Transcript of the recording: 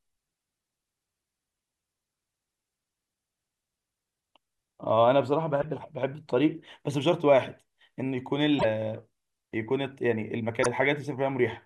اه انا بصراحه بحب الح- بحب الطريق بس بشرط واحد ان يكون ال... يكون الت- يعني المكان الحاجات اللي سافر فيها مريحه